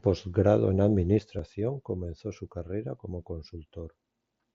postgrado en administración, comenzó su carrera como consultor.